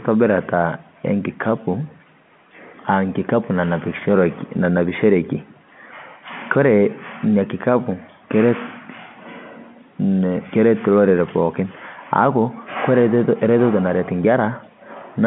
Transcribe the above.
nkitobirata enkikapu aa enkikapu nanapishoreki. Koree ina nkikapu keret loreren pookin aaku kore ereteto naret nkera